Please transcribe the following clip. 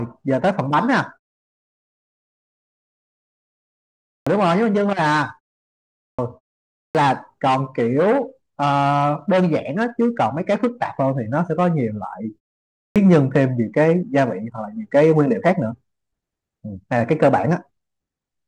giờ tới phần bánh nè đúng rồi với nhân thôi à ờ là còn kiểu ờ, đơn giản á chứ còn mấy cái phức tạp hơn thì nó sẽ có nhiều loại biến nhân thêm nhiều cái gia vị hoặc là nhiều cái nguyên liệu khác nữa ừ. này là cái cơ bản á